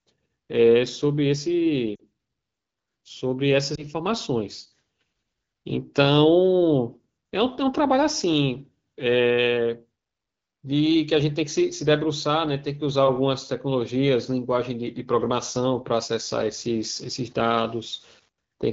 é, sobre esse, sobre essas informações. Então, é um, é um trabalho assim. é, de que a gente tem que se, se debruçar, né? Tem que usar algumas tecnologias, linguagem de, de programação para acessar esses, esses dados, tem